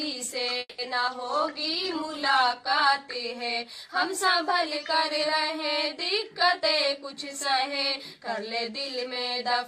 से ना होगी मुलाकात है हम संभल कर रहे दिक्कतें कुछ सहे हैं कर ले दिल में